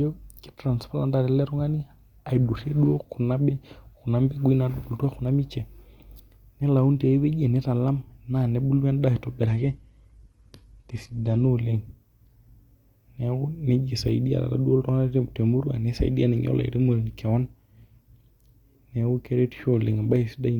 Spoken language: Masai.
kei transplant taata ele tung'ani aidurue duo kuna mbeguin natubulutua kuna miche nelo aun tiaweji nitalam naa nebuku edaa aitobiraki tee sidano oleng' neeku neija isaidia iltung'ana te murua nisaidia ninye olairemoni keon neeku keretisho oleng' ebae sidai